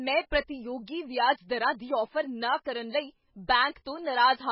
ਮੈਂ ਪ੍ਰਤੀਯੋਗੀ ਵਿਆਜ ਦਰਾਂ ਦੀ ਔਫ਼ਰ ਨਾ ਕਰਨ ਲਈ ਬੈਂਕ ਤੋਂ ਨਾਰਾਜ਼ ਹਾਂ।